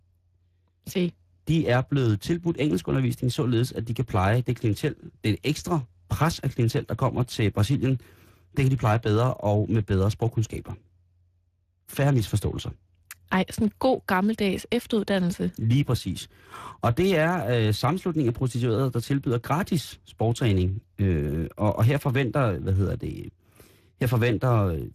Se. De er blevet tilbudt engelskundervisning, således at de kan pleje det klientel, det ekstra pres af klientel, der kommer til Brasilien, det kan de pleje bedre og med bedre sprogkundskaber. Færre misforståelser. Ej, sådan en god gammeldags efteruddannelse. Lige præcis. Og det er øh, sammenslutningen af prostituerede, der tilbyder gratis sporttræning. Øh, og, og her forventer, hvad hedder det, her forventer øh,